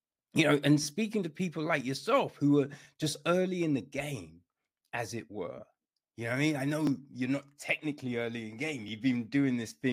you know, and speaking to people like yourself who are just early in the game, as it were. You know what I mean? I know you're not technically early in game. You've been doing this